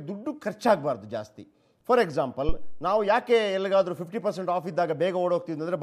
ದುಡ್ಡು ಖರ್ಚಾಗಬಾರ್ದು ಜಾಸ್ತಿ for example ನಾವು ಯಾಕೆ ಎಲ್ಲಿಗಾದರೂ ಫಿಫ್ಟಿ ಪರ್ಸೆಂಟ್ ಆಫ್ ಇದ್ದಾಗ ಬೇಗ ಓಡೋಗ್ತೀವಿ ಅಂದರೆ